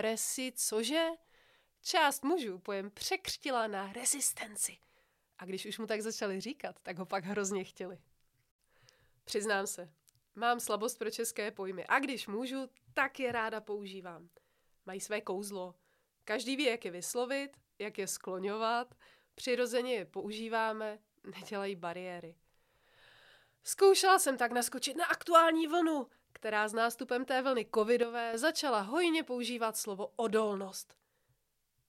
Resi, cože? Část mužů pojem překřtila na rezistenci. A když už mu tak začali říkat, tak ho pak hrozně chtěli. Přiznám se, mám slabost pro české pojmy a když můžu, tak je ráda používám. Mají své kouzlo. Každý ví, jak je vyslovit, jak je skloňovat, přirozeně je používáme, nedělají bariéry. Zkoušela jsem tak naskočit na aktuální vlnu, která s nástupem té vlny covidové začala hojně používat slovo odolnost.